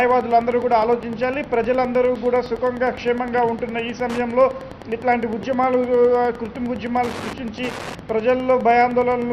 న్యాయవాదులందరూ కూడా ఆలోచించాలి ప్రజలందరూ కూడా సుఖంగా క్షేమంగా ఉంటున్న ఈ సమయంలో ఇట్లాంటి ఉద్యమాలు కృత్రిమ ఉద్యమాలు సృష్టించి ప్రజల్లో భయాందోళనలు